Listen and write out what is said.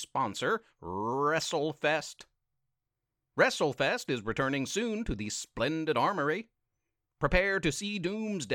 sponsor, WrestleFest. WrestleFest is returning soon to the splendid armory Prepare to see Doomsday.